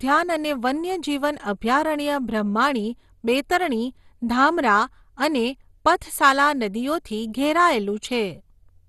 ઉદ્યાન અને વન્યજીવન અભયારણ્ય બ્રહ્માણી, બૈતરણી, ધામરા અને પથસાલા નદીઓથી ઘેરાયેલું છે.